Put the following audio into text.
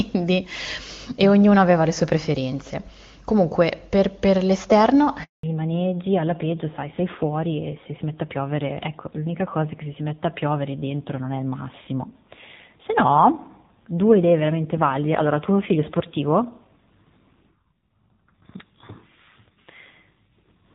quindi, e ognuno aveva le sue preferenze. Comunque, per, per l'esterno, eh, i maneggi alla peggio, sai, sei fuori e se si mette a piovere, ecco, l'unica cosa è che se si mette a piovere dentro non è il massimo. Se no, due idee veramente valide. Allora, tuo figlio è sportivo?